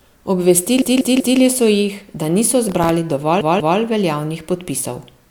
Obvestili so jih, da niso zbrali dovolj veljavnih podpisov.